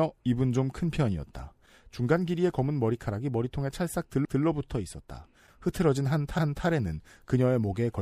입은 좀 큰 편이었다. 중간 길이의 검은 머리카락이 머리통에 찰싹 들러붙어 있었다. 흐트러진 한 탈에는 그녀의 목에